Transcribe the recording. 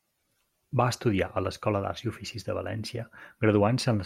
Va estudiar a l'Escola d'Arts i Oficis de València graduant-se en